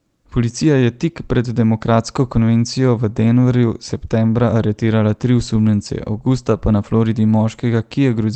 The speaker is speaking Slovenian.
Policija je tik pred demokratsko konvencijo v Denverju septembra aretirala tri osumljence, avgusta pa na Floridi moškega, ki je